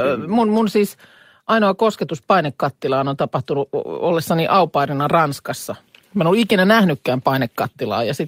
Öö, mun, mun siis ainoa kosketus painekattilaan on tapahtunut ollessani aupairina Ranskassa. Mä en ollut ikinä nähnytkään painekattilaa ja